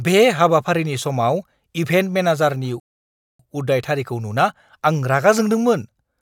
बे हाबाफारिनि समाव इभेन्ट मेनेजारनि उदायथारैखौ नुना आं रागा जोंदोंमोन,